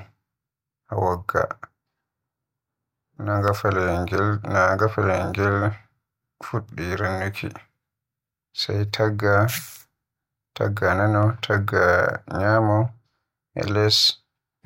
a wogga, na gafaleyel angel fuddi rannuki. Sai tagga, tagga nano, tagga ñyama, e Les